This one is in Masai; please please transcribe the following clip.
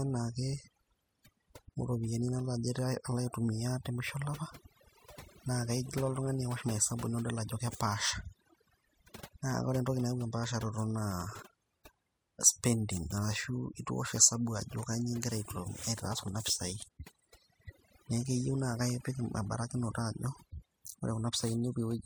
anaake , oropiyiani nalo aitumia te musho olapa, naa tenilo oltungani aosh mahesabu nidol ajo kepaasha . naa ore entoki nayau empaasharato naaa spending arashu itu iosh osabu ajo kainyioo ingira aitumia kuna pisai . niaku keyieu naa ipik embarakinoto ajo ore kuna pisai naa